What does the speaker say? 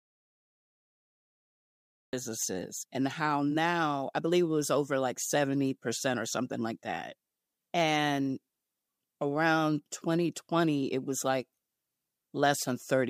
businesses and how now I believe it was over like 70% or something like that. And around 2020 it was like less than